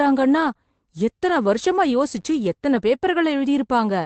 எழுதறாங்கன்னா, எத்தன வருஷமா யோசிச்சு, எத்தன பேப்பர்கள்ள எழுதியிருப்பாங்க...